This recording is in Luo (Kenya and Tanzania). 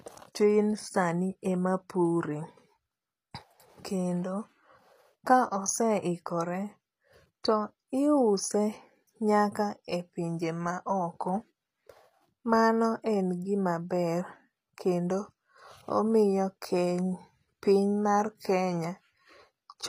sani ema pure kendo ka oseikore to iuse nyaka e pinje maoko. Mano en gima ber kendo omiyo piny mar Kenya